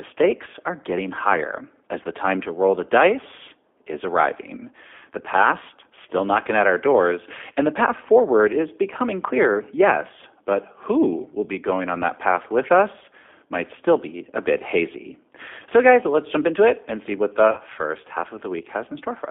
the stakes are getting higher as the time to roll the dice is arriving. The past still knocking at our doors, and the path forward is becoming clear, yes, but who will be going on that path with us might still be a bit hazy. So, guys, let's jump into it and see what the first half of the week has in store for